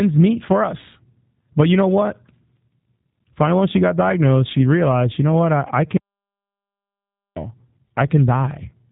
ends meet for us. But you know what? Finally, once she got diagnosed, she realized, you know what? I, I can I can die.